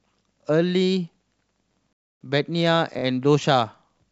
Earle Bettina and Dosha